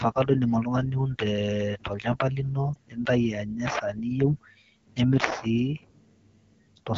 orvacado indim oltung'ani niun tee tolchamba lino nintayu anya esaa niyeu, nimir sii to